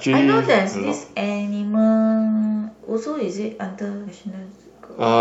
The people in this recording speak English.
I know there is this animal also is it under National geographical